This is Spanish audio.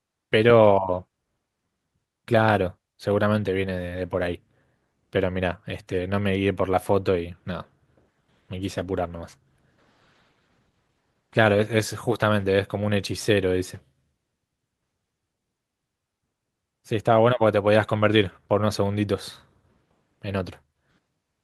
Pero, claro, seguramente viene de, de por ahí. Pero mira, este, no me guié por la foto y nada, me quise apurar nomás. Claro, es, es justamente, es como un hechicero, dice. Sí, estaba bueno porque te podías convertir por unos segunditos en otro.